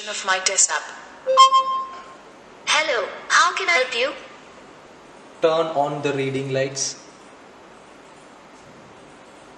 of my test app. Hello, how can I help you? Turn on the reading lights.